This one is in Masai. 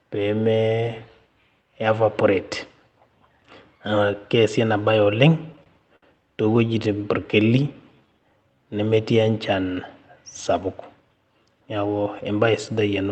peeme evaporate naa keesi ena baye oleng towuejitin purkeli nemetii enchan sapuk niaku embaye sidai ena